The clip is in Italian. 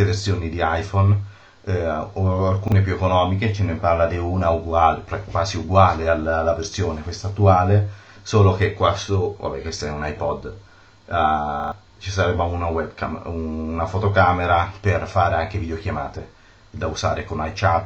versioni di iPhone eh, o alcune più economiche, ce ne parla di una uguale, cioè quasi uguale alla, alla versione questa attuale, solo che qua su, vabbè questo è un iPod, uh, ci sarebbe una webcam, una fotocamera per fare anche videochiamate da usare con iChat,